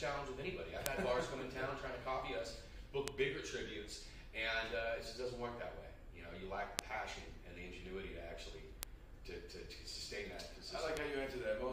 challenge with anybody. I've had bars come in town trying to copy us, book bigger tributes, and uh, it just doesn't work that way. You know, you lack the passion and the ingenuity to actually to, to, to sustain that I like how you answered that.